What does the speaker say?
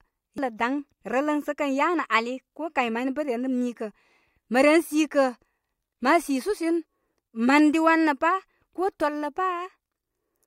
yalə day. Rələ sə kə yanə ali, ko kay mani bə ren mi kə'. Mə rern sikə, ma sisu sin mandi wan rə pa, ko tolə pa